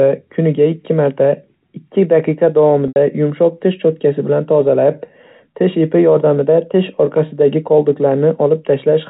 kuniga ikki marta, ikki daqiqa davomida yumshoq tish cho'tkasi bilan tozalab, tish ipi yordamida tish orqasidagi qoldiqlarni olib tashlash